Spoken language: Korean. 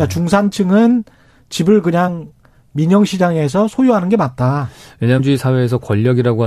중산층은 집을 그냥 민영시장에서 소유하는 게 맞다. 왜냐면은 자본주의 사회에서 권력이라고